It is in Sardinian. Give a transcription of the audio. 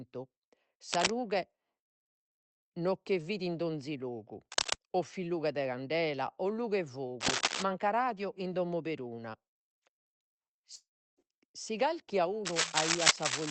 sa lughe che fit in donzi logu, o fit lughe de candela o lughe de fogu, mancu radio in domo peruna. Si carchi a unu aiat sa fortuna